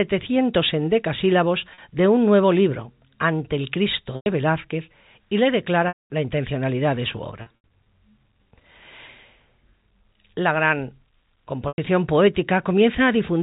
700 endecasílabos de un nuevo libro, Ante el Cristo de Velázquez, y le declara la intencionalidad de su obra. La gran composición poética comienza a